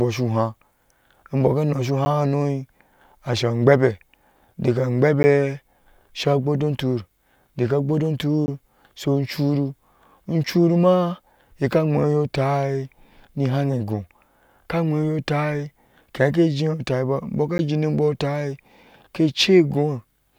soha enbo ka nosaha hanoi asha gbwebe dekan gwebe sha gbodontur dekan gbodontur sai ochuru inchuruma yeka hweeye otaa ni hanego, ka hweeye otai ke hakke ji otaba bɔ ka jine bɔta keceegoo,